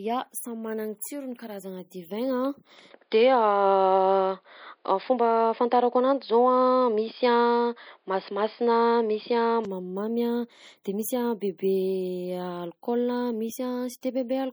Ya, samy magnana ny tsirony karazagna divaigna, de fomba ahafantarako ananjy zao a: misy a masimasina, misy a mamimamy a, de misy a bebe alcool, misy a sy de bebe